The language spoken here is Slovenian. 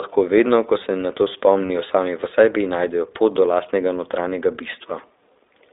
lahko vedno, ko se na to spomnijo, sami v sebi najdejo pot do lastnega notranjega bistva.